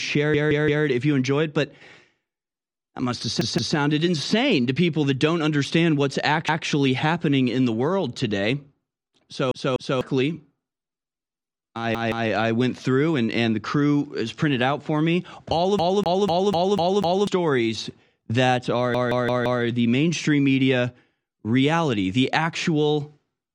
share it if you enjoyed. But that must have sounded insane to people that don't understand what's actually happening in the world today. So, luckily, I, I went through and, and the crew has printed out for me all of stories that are the mainstream media reality, the actual